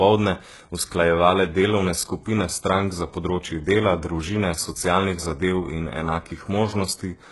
popoldne usklajevale delovne skupine strank za področji dela, družine, socialnih zadev in enakih možnosti